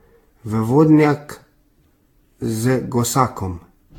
V vodnjak z gosakom!